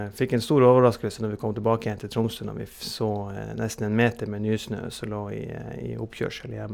fikk en stor overraskelse når vi kom tilbake igjen til Tromsø når vi f så nesten en meter med nysnø som lå i i oppkjørselen hjemme.